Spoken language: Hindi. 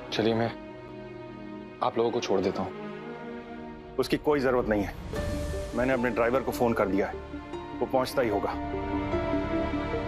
चलिए मैं आप लोगों को छोड़ देता हूँ उसकी कोई ज़रूरत नहीं है मैंने अपने ड्राइवर को फ़ोन कर दिया है वो पहुंचता ही होगा